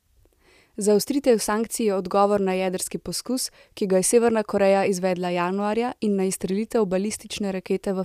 Zaostritev sankcij je odgovor na jedrski poskus, ki ga je Severna Koreja izvedla januarja, in na izstrelitev balistične rakete